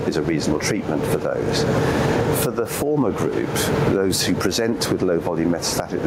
is a reasonable treatment for those. For the former group, those who present with low volume metastatic